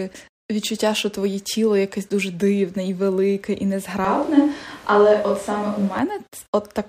Відчуття, що твоє тіло якесь дуже дивне і велике, і незграбне. Але от саме у мене от